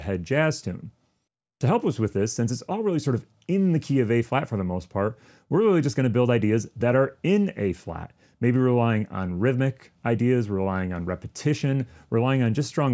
ahead jazz tune. To help us with this, since it's all really sort of in the key of A flat for the most part, we're really just gonna build ideas that are in A flat. Maybe relying on rhythmic ideas, relying on repetition, relying on just strong